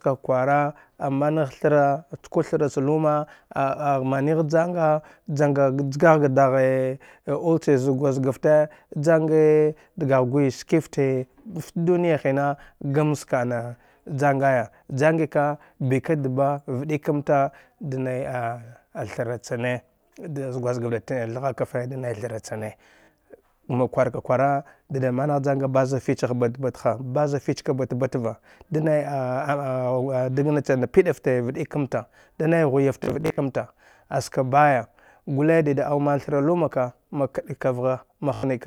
ska kwara zanna’a auka ska kwara a mangh thra ku thra cha luma a’ amanigh janga a oul che zug gwajgafte jangii dgagh gwi skifti fat duniya hina gam ska ana jangaya, jangika bika dba vɗikam ta danai a athara chane z gwajgafte da thfhakafe danai thara chane, ma kwarka kwara dada managh janga baza fichagh bat—bat ha baza fich ka bat-bat va danai piɗ fta vɗikammta aska baya gule dida au man thra lumaka makaɗaka vhja ma hnika